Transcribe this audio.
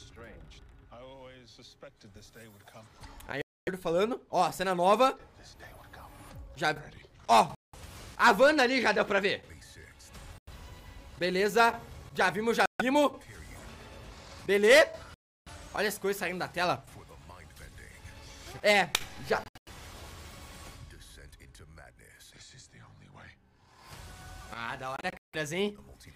Strange. Aí Mordo falando. Ó, cena nova. Já. Ó, a Wanda ali já deu pra ver. Beleza. Já vimos, já vimos. Beleza. Olha as coisas saindo da tela. É, já... Ah, da hora a câmera